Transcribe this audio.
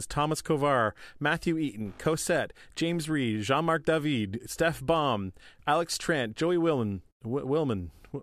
Thomas Kovar, Matthew Eaton, Cosette, James Reed, Jean-Marc David, Steph Baum, Alex Trent, Joey Willman. w- Wilman, w-